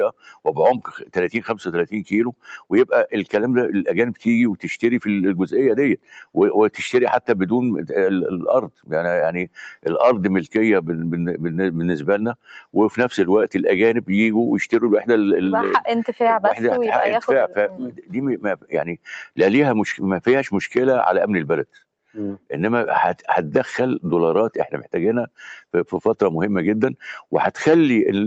وبعمق 30 35 كيلو ويبقى الكلام ده الاجانب تيجي وتشتري في الجزئيه ديت وتشتري حتى بدون الارض يعني يعني الارض ملكيه بالنسبه لنا وفي نفس الوقت الاجانب يجوا ويشتروا الوحده حق انتفاع بس ويبقى ياخد انتفاع دي يعني لا ليها مش ما فيهاش مشكله على امن البلد انما هتدخل دولارات احنا محتاجينها في فتره مهمه جدا وهتخلي